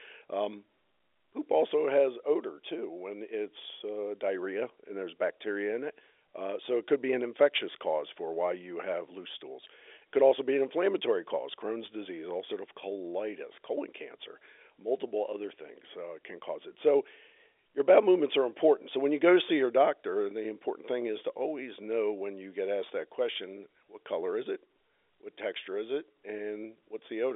Um, poop also has odor too when it's uh, diarrhea and there's bacteria in it. Uh, so it could be an infectious cause for why you have loose stools. It could also be an inflammatory cause, Crohn's disease, ulcerative colitis, colon cancer, multiple other things uh, can cause it. So your bowel movements are important. So when you go to see your doctor, the important thing is to always know when you get asked that question, what color is it? What texture is it? And what's the odor